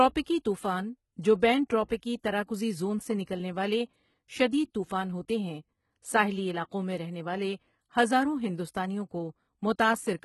ٹراپیکی طوفان، جو بین ٹراپیکی تراکزی زون سے نکلنے والے شدید طوفان ہوتے ہیں، ساحلی علاقوں میں رہنے والے ہزاروں ہندوستانیوں کو متاثر